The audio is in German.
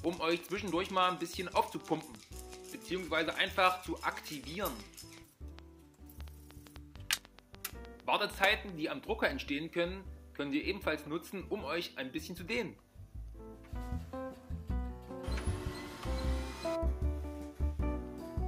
um euch zwischendurch mal ein bisschen aufzupumpen, beziehungsweise einfach zu aktivieren. Wartezeiten, die am Drucker entstehen können, könnt ihr ebenfalls nutzen, um euch ein bisschen zu dehnen.